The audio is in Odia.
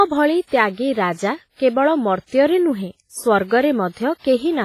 ଭଳି ତ୍ୟାଗୀ ରାଜା କେବଳ ମର୍ତ୍ତ୍ୟରେ ନୁହେଁ, ସ୍ଵର୍ଗରେ ମଧ୍ୟ କେହି